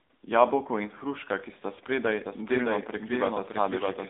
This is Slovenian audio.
Jabolko in hruška, ki sta spredaj, delno prekrivata sadeže, ki